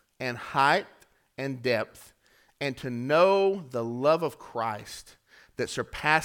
and height and depth, and to know the love of Christ that surpasses